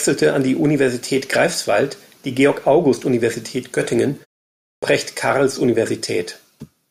wechselte an die Universität Greifswald, die Georg-August-Universität Göttingen Ruprecht-Karls-Universität.